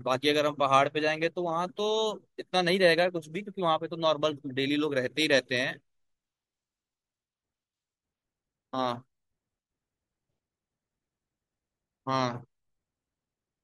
बाकी अगर हम पहाड़ पे जाएंगे तो वहाँ तो इतना नहीं रहेगा कुछ भी क्योंकि वहाँ पे तो नॉर्मल डेली लोग रहते ही रहते हैं हाँ हाँ